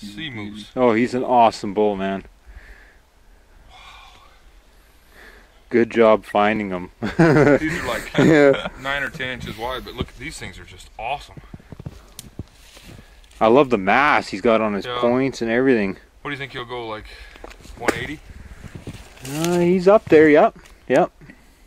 see moose. Oh, he's an awesome bull, man. good job finding them. these are like yeah. nine or ten inches wide, but look these things are just awesome. I love the mass he's got on his yeah. points and everything. What do you think he'll go like 180? Uh, he's up there, yep. Yep.